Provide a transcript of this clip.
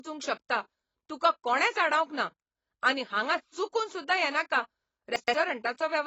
वचूंक शकता, तुका कोणेंच आडावंक ना. आनी हांगा चुकून सुद्दा येनाका रॅस्टोरंटाचो